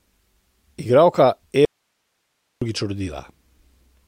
Igralka drugič rodila.